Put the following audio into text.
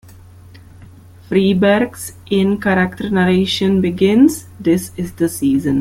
Freberg's in-character narration begins, This is the season.